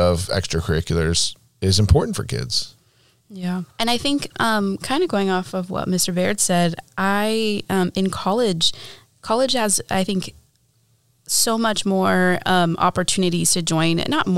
of extracurriculars is important for kids. Yeah. And I think, um, kind of going off of what Mr. Baird said, I, um, in college, college has, I think, so much more um, opportunities to join, not